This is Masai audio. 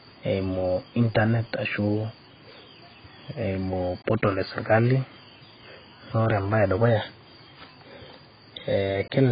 eimu internet ashu eimu portal esirkali naa ore embaye edukuya eh, kelelek